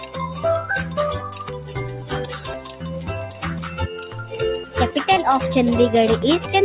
Capital of Chandigarh is